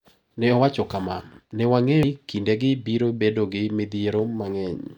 Ne owacho kama, " ne wang`eyo ni kindegi biro bedo gi midhiero mang`eny".